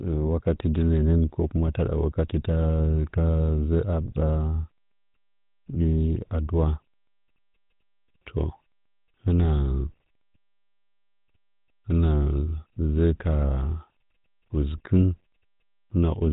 wakate ndɨ lɚnɚ ko kuma taɗa ‘’ndi lɚnka a bii adua’’ to hɨna hɨna dzɨ ka udzɨkɨɗn hɨn